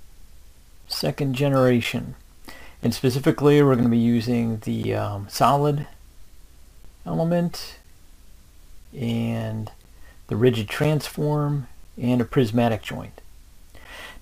second generation. And specifically, we're going to be using the um, solid element and the rigid transform and a prismatic joint.